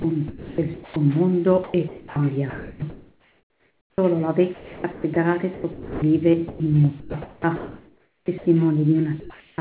conto che il suo mondo è cambiato. Solo la vecchia cattedrale sopravvive immutata testimone di una città